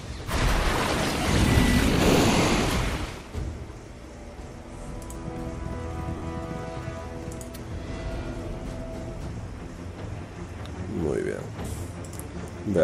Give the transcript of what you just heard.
Muy bien.